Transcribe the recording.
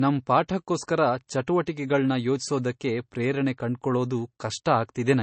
ನಮ್ ಪಾಠಕ್ಕೋಸ್ಕರ ಚಟುವಟಿಕೆಗಳ್ನ ಯೋಜಿಸೋದಕ್ಕೆ ಪ್ರೇರಣೆ ಕಂಡ್ಕೊಳೋದು ಕಷ್ಟ ಆಗ್ತಿದೆ